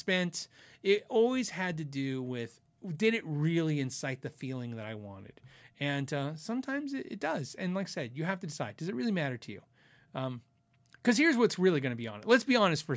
spent. It always had to do with did it really incite the feeling that I wanted? And uh, sometimes it, it, does. And like I said, you have to decide: does it really matter to you? Um, because here's what's really going to be on it. Let's be honest for a